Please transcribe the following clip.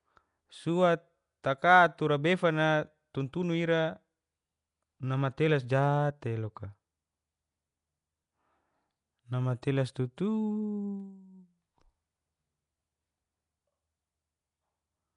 suat tak tura befana tuntunu ira namatelas jat'tei loka, namatelas tutu.